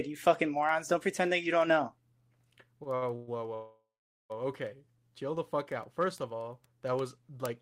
you fucking morons. Don't pretend that you don't know. Whoa, whoa, whoa. Okay. Chill the fuck out. First of all, that was like unneeded.